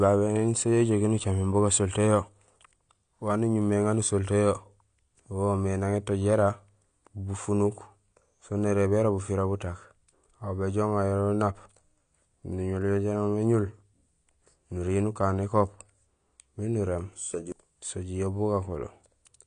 babé nang sooj éjogi nucaméén bo gasontéén yo, waan uñumé éŋa nusontéén yowo woomé nang étooj yara bufunk, soon érééb yara bufira butak. Aw béjoow uŋayo unaap nuñul yo jaraam éñul, nuriin ukaan ékop miin uréém, soji yo bugakolo.